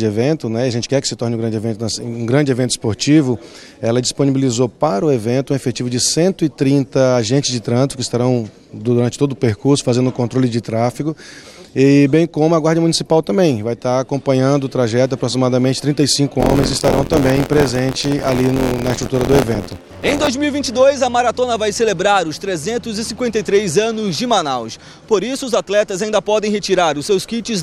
evento, né, a gente quer que se torne um grande, evento, um grande evento esportivo, ela disponibilizou para o evento um efetivo de 130 agentes de trânsito que estarão durante todo o percurso, fazendo o controle de tráfego, e bem como a Guarda Municipal também, vai estar acompanhando o trajeto, aproximadamente 35 homens estarão também presentes ali no, na estrutura do evento. Em 2022, a maratona vai celebrar os 353 anos de Manaus. Por isso, os atletas ainda podem retirar os seus kits